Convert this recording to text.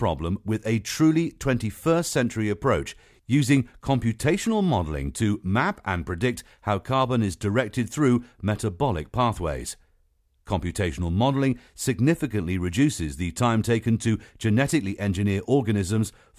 problem with a truly 21st century approach using computational modeling to map and predict how carbon is directed through metabolic pathways. Computational modeling significantly reduces the time taken to genetically engineer organisms